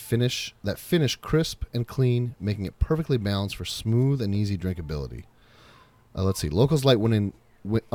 finish that finish crisp and clean, making it perfectly balanced for smooth and easy drinkability. Uh, let's see. Locals Light went in, went,